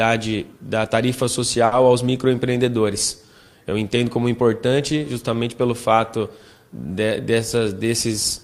da tarifa social aos microempreendedores. Eu entendo como importante justamente pelo fato de, dessas, desses